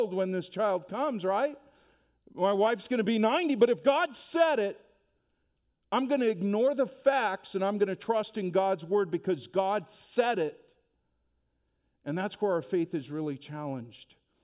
when this child comes, right? my wife's going to be 90, but if God said it, I'm going to ignore the facts and I'm going to trust in God's word because God said it. And that's where our faith is really challenged.